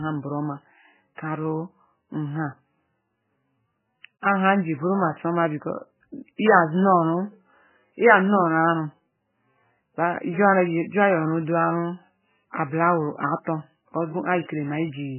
ham borooma karu aham ji buru masi oma because iyazi noh aru ru diwa jor judu aru abali boh ater